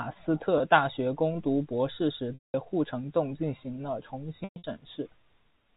斯特大学攻读博士时护城洞进行了重新审视。